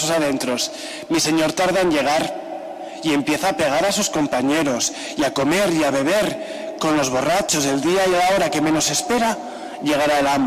sus adentros, mi Señor tarda en llegar, y empieza a pegar a sus compañeros y a comer y a beber con los borrachos el día y la hora que menos espera, llegará el amo